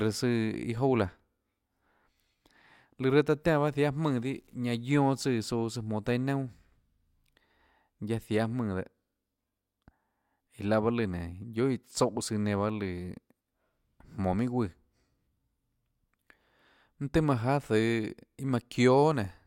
reã søã iâ jouà laã lùã reã taã tiánã pahâ iã jiáâ jmùnã dihâ ñanã guionã tsùã tsouã jmonå taâ iâ naunà guiaâ jiáâ jmónã dehâ iã laã bahâ lùã nénå guiohà iã tsoúã søã nenã bahâ lùã jmonå minhà guùã mønâ tøhê manã jáâ zøhå iã manã çióâ guiohà nénå